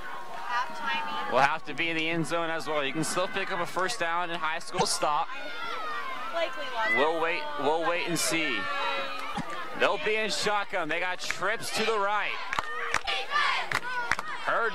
Will have to be in the end zone as well. You can still pick up a first down in high school. stop. We'll wait. We'll wait and see. They'll be in shotgun. They got trips to the right.